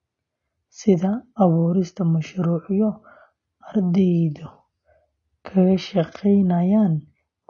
sida abuurista mashruucyo ardaydu kaga shaqeynayaan